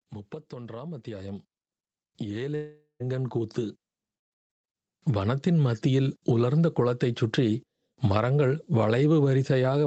முப்பத்தொன்றாம் அத்தியாயம் ஏலேலே சிங்கன் கூத்து வனத்தின் மத்தியில் உலர்ந்த குளத்தைச் சுற்றி மரங்கள் வளைவு வரிசையாக